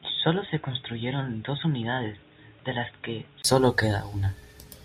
Solo se construyeron dos unidades, de las que solo queda una.